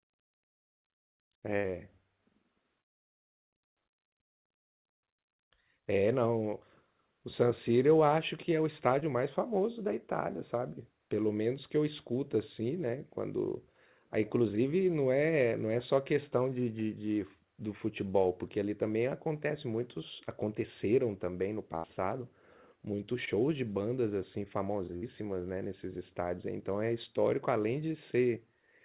É. É, não. O San Siro eu acho que é o estádio mais famoso da Itália, sabe? Pelo menos que eu escuto assim, né? Quando, ah, inclusive não é não é só questão de, de, de- do futebol, porque ali também acontece muitos, aconteceram também no passado muitos shows de bandas assim famosíssimas, né? Nesses estádios. Então é histórico além de ser